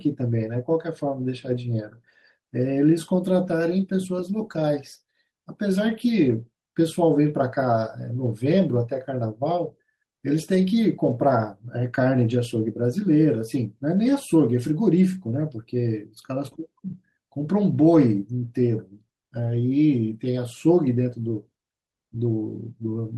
aqui também, né? Qual que é a forma de deixar dinheiro? É eles contratarem pessoas locais. Apesar que o pessoal vem para cá em novembro até carnaval, eles têm que comprar é, carne de açougue brasileira, assim, não é nem açougue, é frigorífico, né? Porque os caras com- compram um boi inteiro. Aí tem açougue dentro do, do, do